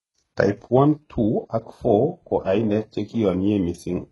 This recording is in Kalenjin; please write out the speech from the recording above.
Type 1, 2 ak 4 ko ainek chekiyon'ye mising